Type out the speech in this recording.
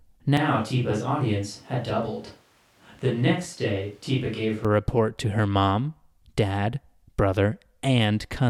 Now Tipa's audience had doubled. The next day, Tipa gave her report to her mom, dad, brother, and